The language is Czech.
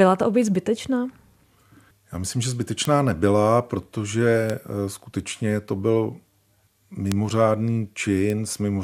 Byla ta oběť zbytečná? Já myslím, že zbytečná nebyla, protože eh, skutečně to byl mimořádný čin s